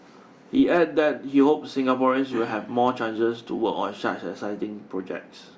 he added that he hopes Singaporeans will have more chances to work on such exciting projects